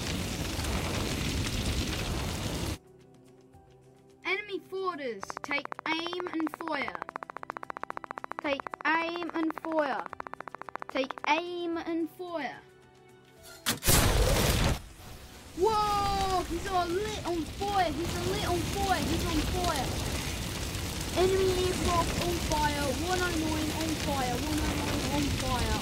Enemy forters, take aim and fire. Take aim and fire. Take aim and fire. Whoa! He's all lit on fire. He's a lit on fire. He's on fire. Enemy aircraft on fire. 109 on fire. 109 on fire.